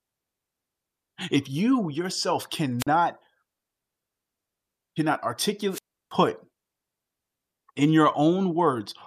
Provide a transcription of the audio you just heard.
if you yourself cannot cannot articulately put in your own words